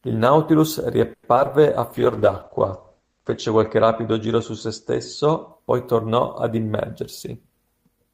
Il Nautilus riapparve a fior d'acqua, fece qualche rapido giro su se stesso, poi tornò ad immergersi.